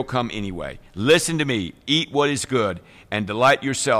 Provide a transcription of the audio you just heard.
come anyway. Listen to me, eat what is good, and delight yourselves